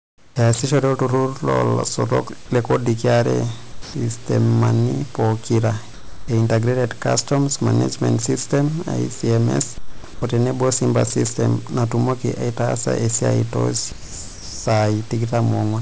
Easishore olturu loolasotok le Kodi (KRA) sistemani pokira e Integrated Customs Management System (iCMS) o tenebo Simba Systems natumoki aitaasa esiai too saai tikitam oonguan.